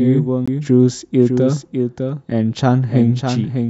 Chay Weng Yew Jules Itier and Chan Heng Chee